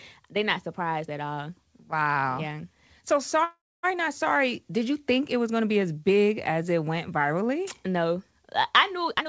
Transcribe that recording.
they're not surprised at all. Wow. Yeah. So sorry, not sorry. Did you think it was gonna be as big as it went virally? No, I knew I knew